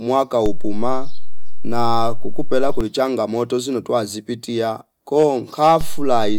mwaka upuma na kukupela kuli changamoto zino twa zipitia ko kafurahi